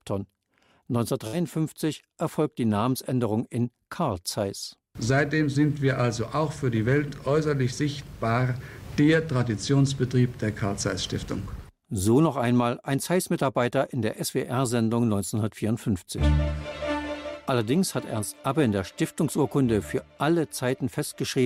Opton. 1953 erfolgt die Namensänderung in Karl Zeiss. Seitdem sind wir also auch für die Welt äußerlich sichtbar der Traditionsbetrieb der Karl Zeiss Stiftung. So noch einmal ein Zeiss-Mitarbeiter in der SWR-Sendung 1954. Allerdings hat Ernst Abbe in der Stiftungsurkunde für alle Zeiten festgeschrieben,